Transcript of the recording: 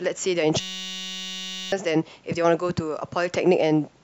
lets say they are interested and if they want to go to a polytechnic and